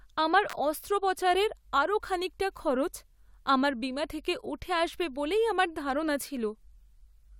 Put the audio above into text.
আমার অস্ত্রোপচারের আরও খানিকটা খরচ আমার বীমা থেকে উঠে আসবে বলেই আমার ধারণা ছিল।